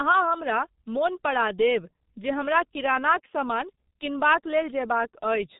अहाँ हमरा मन पड़ा देब जे हमरा किरानाक समान किनबाक लेल जयबाक अछि।